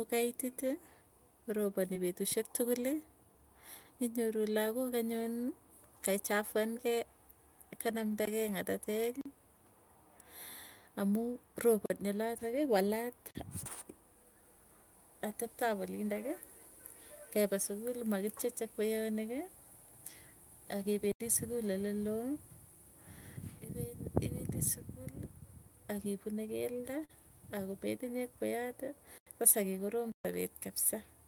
kaitit koropani petusyek tukuli. Inyoru lagook anyun kaichafuan kei kanamndakei ng'atateki amuu roponi, olotoki walat ateptap olindoki, kepe sukul makitieche kweyoniki akependii sukul oleloo. Iwendii sukul akipune keldo, akometinye kweyot kosa kikorom sapet kapisa.